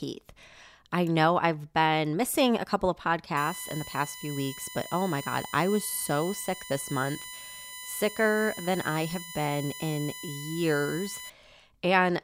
Keith. I know I've been missing a couple of podcasts in the past few weeks, but oh my God, I was so sick this month, sicker than I have been in years. And